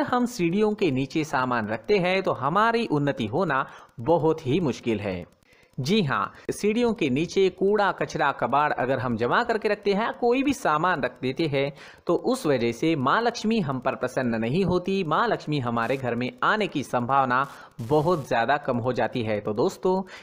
हम सीढ़ियों के नीचे सामान रखते हैं तो हमारी उन्नति होना बहुत ही मुश्किल है जी हाँ सीढ़ियों के नीचे कूड़ा कचरा कबाड़ अगर हम जमा करके रखते हैं कोई भी सामान रख देते हैं तो उस वजह से माँ लक्ष्मी हम पर प्रसन्न नहीं होती माँ लक्ष्मी हमारे घर में आने की संभावना बहुत ज़्यादा कम हो जाती है तो दोस्तों